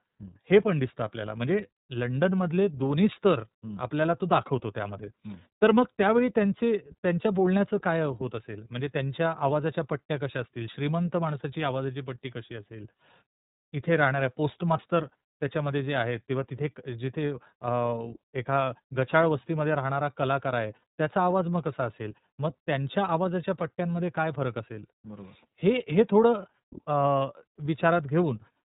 हे पण दिसतं आपल्याला म्हणजे लंडन मधले दोन्ही स्तर आपल्याला तो दाखवतो त्यामध्ये तर मग त्यावेळी त्यांचे त्यांच्या बोलण्याचं काय होत असेल म्हणजे त्यांच्या आवाजाच्या पट्ट्या कशा असतील श्रीमंत माणसाची आवाजाची पट्टी कशी असेल इथे राहणाऱ्या पोस्ट मास्तर त्याच्यामध्ये जे आहेत तेव्हा तिथे जिथे एका गचाळ वस्तीमध्ये राहणारा कलाकार आहे त्याचा आवाज मग कसा असेल मग त्यांच्या आवाजाच्या पट्ट्यांमध्ये काय फरक असेल बरोबर हे हे थोडं विचारात घेऊन